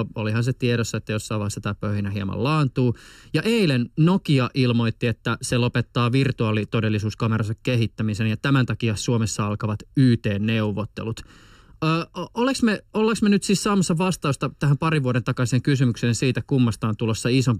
olihan se tiedossa, että jossain vaiheessa tämä pöhinä hieman laantuu. Ja eilen Nokia ilmoitti, että se lopettaa virtuaalitodellisuuskamerassa kehittämisen ja tämän takia Suomessa alkavat YT-neuvottelut. Öö, ollaanko, me, ollaanko me nyt siis saamassa vastausta tähän parin vuoden takaisin kysymykseen siitä, kummasta on tulossa isompi